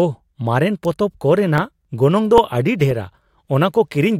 ᱟᱦ! ᱢᱟᱨᱮᱱ ᱯᱚᱛᱚᱵ ᱠᱚ ᱨᱮᱱᱟᱜ ᱜᱚᱱᱚᱝ ᱫᱚ ᱟᱹᱰᱤ ᱰᱷᱮᱨᱟ ᱾ ᱚᱱᱟ ᱠᱚ ᱠᱤᱨᱤᱧ